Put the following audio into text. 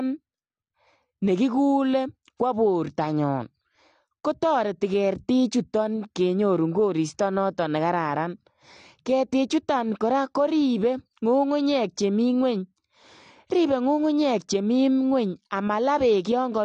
nekikule kwo bortanyon kotoreti ketichuton kenyorun koristo noton nekararan, ketichuton koraa koribe ngungunyek chemi ngweny, ribe ngungunyek chemi ngweny amalaa beek yon